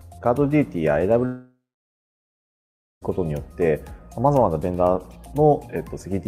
ガードデューティーや AWS ことによってざまなベンダーの、えっと、セキュリテ